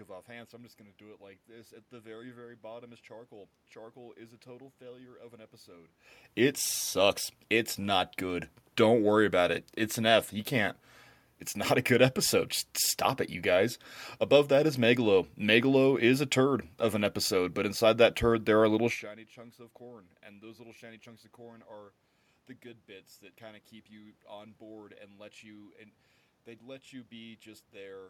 of offhand. So I'm just gonna do it like this. At the very very bottom is charcoal. Charcoal is a total failure of an episode. It sucks. It's not good don't worry about it. It's an F. You can't. It's not a good episode. Just stop it, you guys. Above that is Megalo. Megalo is a turd of an episode, but inside that turd, there are little shiny chunks of corn, and those little shiny chunks of corn are the good bits that kind of keep you on board and let you and they let you be just there